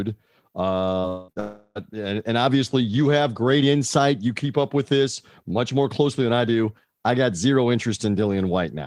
Um, not, and, and obviously you have great insight. You keep up with this much more closely than I do. I got zero interest in Dillian Whyte now